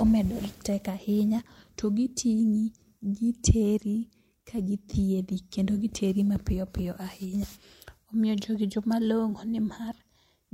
omedoretek ahinya to giting'i giteri ka githiedhi. Kendo giteri ma piyo piyo ahinya. Omiyo jogi joma long'o nimar